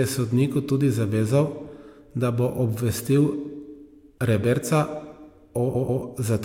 je sodniku tudi zavezal, da bo obvestil Reberca o za